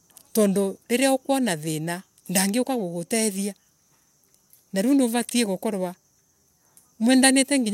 tondu ririaa ukuona thiina ndangiuka gugutehtia na riu niuvatie gukorwa mwendanite